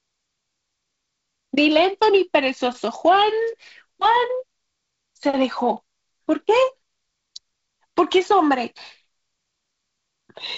Ni lento ni perezoso. Juan, Juan se dejó. ¿Por qué? Porque es hombre.